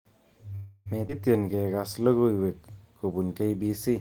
Metien kekass logoiwek kobun K.B.C